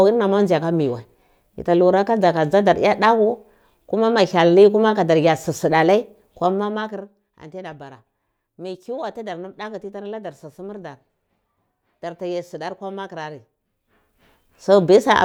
na nzi aka mi wa yata lura ka dza kadzador ya daku kuma ma hyel lima kadar yi su suda alai ko mamakir antiya bara mi kiyo tidar nam daku ti tara ladar su sumur dor dar ta yai sudar ko makur ari so bisa